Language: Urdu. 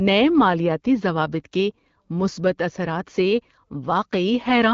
نئے مالیاتی ضوابط کے مثبت اثرات سے واقعی حیران